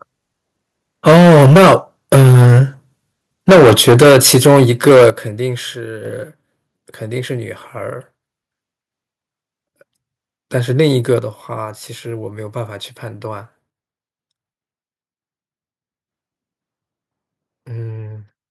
哦，那，嗯、那我觉得其中一个肯定是肯定是女孩儿，但是另一个的话，其实我没有办法去判断。嗯